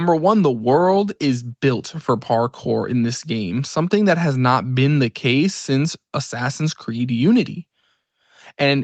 one, the world is built for parkour in this game, something that has not been the case since Assassin's Creed Unity. And